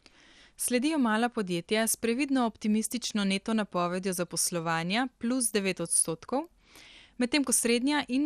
Sledijo mala podjetja s previdno optimistično neto napovedjo zaposlovanja plus devet odstotkov, medtem ko srednja in